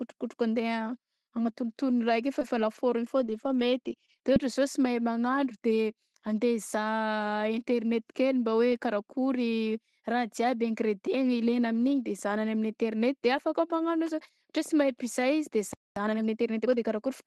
ikotrokotroka andeha hagnatonotono raha akeo fa lafoagnary igny foagna de efa mety, de ôatran zao sy mahay magnandro de andeha izaha internety kely hoe karakory raha jiaby ingredient gny ilaigna amign'iny de zahagna agny amign'ny internety de afaka magnano izy hoe ôhatra izy sy mahay pizza izy zahagna any amin'ny internety akao de karakôry